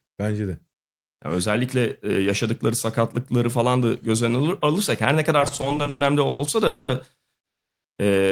Bence de. Ya özellikle e, yaşadıkları sakatlıkları falan da göz önüne alır, alırsak her ne kadar son dönemde olsa da e,